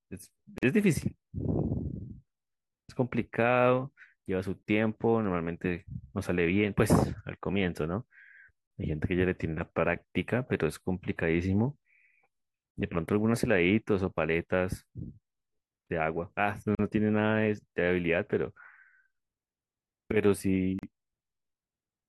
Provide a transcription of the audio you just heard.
Es, es difícil, es complicado, lleva su tiempo, normalmente no sale bien, pues al comienzo, ¿no? Hay gente que ya le tiene la práctica, pero es complicadísimo. De pronto algunos heladitos o paletas de agua. Ah, no, no tiene nada de, de habilidad, pero, pero sí,